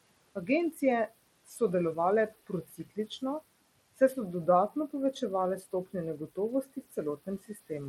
Agencije so delovale prociklično, saj so dodatno povečevale stopnjo negotovosti v celotnem sistemu.